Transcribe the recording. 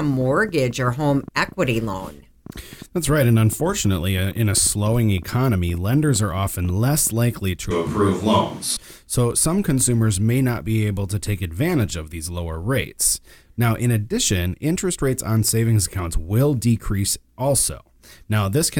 mortgage or home equity loan. That's right. And unfortunately, uh, in a slowing economy, lenders are often less likely to approve loans. So some consumers may not be able to take advantage of these lower rates. Now, in addition, interest rates on savings accounts will decrease also. Now, this can